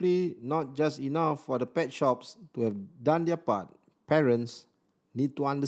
simply not just enough for the pet shops to have done their part parents need to